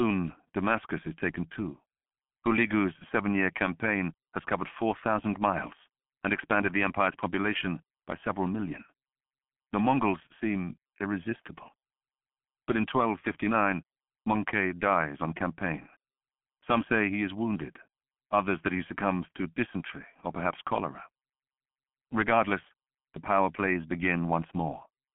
Soon, Damascus is taken too. Hulagu's seven year campaign has covered 4,000 miles and expanded the empire's population by several million. The Mongols seem irresistible. But in 1259, Mongke dies on campaign. Some say he is wounded, others that he succumbs to dysentery or perhaps cholera. Regardless, the power plays begin once more.